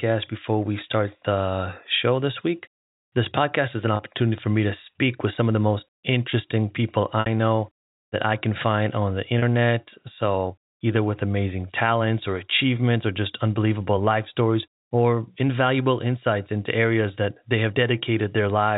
before we start the show this week. This podcast is an opportunity for me to speak with some of the most interesting people I know that I can find on the internet. So, either with amazing talents or achievements or just unbelievable life stories or invaluable insights into areas that they have dedicated their lives